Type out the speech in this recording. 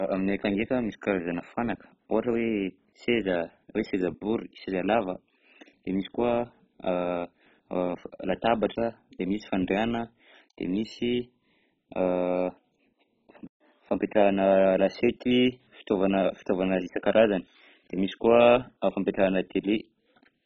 A- aminay akagny ndraika misy karazana fanaka, ohatra hoe seza, hoe seza bory seza lava; de misy koa f- latabatra de misy fandriàna, de misy fa- fampetrahana lasiety, fitaovana fitaovana isan-karazany; de misy koa a- fampetrahana tele.